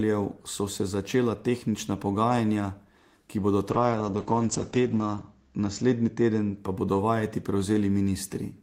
so se začela tehnična pogajanja, ki bodo trajala do konca tedna, naslednji teden pa bodo vajeti prevzeli ministri.